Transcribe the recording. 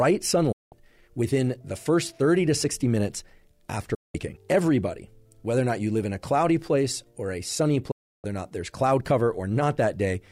sunlight within the first 30 to 60 minutes after waking. Everybody, whether or not you live in a cloudy place or a sunny place, whether or not there's cloud cover or not that day,